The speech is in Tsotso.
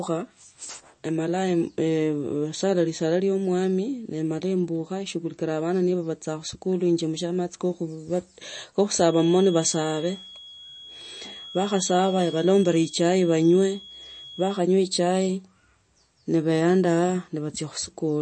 emala esala lisala lyaomasami nemala imbakha shughulikila bana niba bachichanga khusikuli enjemusha amachi kho khusamba mmomi basabse bakhasaba embalombile echai banyose bakhangwa echai nibeandaa nabachia khusikuli